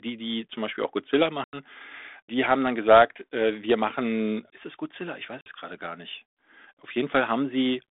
die, die zum Beispiel auch Godzilla machen, die haben dann gesagt, äh, wir machen, ist es Godzilla? Ich weiß es gerade gar nicht. Auf jeden Fall haben sie